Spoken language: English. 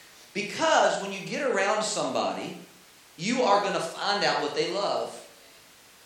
because when you get around somebody, you are going to find out what they love